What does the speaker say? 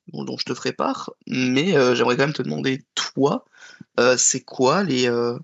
dont, dont je te ferai part, mais euh, j'aimerais quand même te demander, toi, euh, c'est quoi les... euh,